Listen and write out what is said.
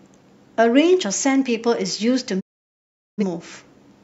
a range of sandpaper is used to smooth